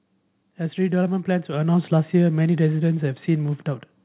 as redevelopment plans were announced last year many residents have since moved out